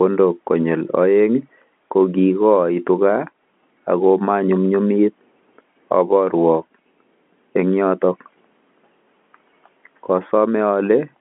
chepkondok konyil oeng ko kikaaitu kaa ako manyumnyumit keborwo eng yoto. Kosome ole